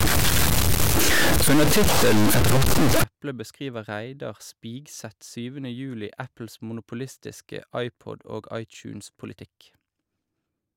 Under tittelen "Et råttent eple" beskriver Reidar Spigseth 7. juli Apples monopolistiske iPod- og iTunes-politikk.